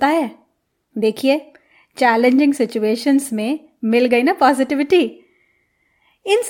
है देखिए challenging situations में मिल गई ना पॉजिटिविटी इन